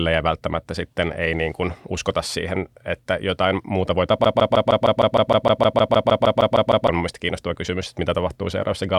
ja välttämättä sitten ei niin kuin uskota siihen, että jotain muuta voi tapahtua, on mielestäni kiinnostava kysymys, että mitä tapahtuu seuraavissa